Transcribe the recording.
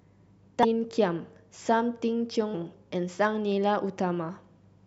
Tan Ean Kiam Sam Tan Chin Siong and Sang Nila Utama